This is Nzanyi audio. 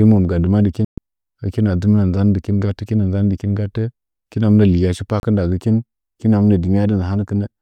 kɚrimɚm ga dɨ madɨkin hɨkina dzɨ nzan dɨkin ganɚ kina nzadɨkin gatɚ kina liya shi pakin ndagɚkih kina mɨna dɨ myadɨn a hanɚ hɨmɨha